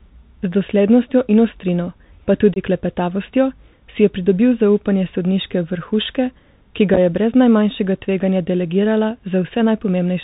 Z doslednostjo in ostrino, pa tudi klepetavostjo, si je pridobil zaupanje sodniške vrhuške, ki ga je brez najmanjšega tveganja delegirala za vse najpomembnejše